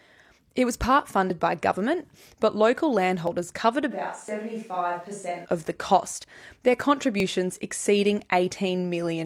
It was part funded by government, but local landholders covered about 75% of the cost, their contributions exceeding $18 million.